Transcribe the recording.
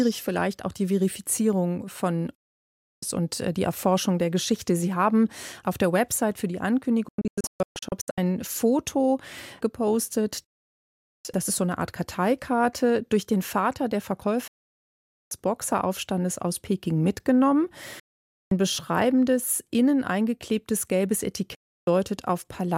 vielleicht auch die Verifizierung von ist und äh, die Erforschung der Geschichte. Sie haben auf der Website für die Ankündigung dieses Workshops ein Foto gepostet. das ist so eine Art Karteikarte, durch den Vater der Verkäuferin des Boxeraufstandes aus Peking mitgenommen. Ein beschreibendes, innen eingeklebtes gelbes Etikett deutet auf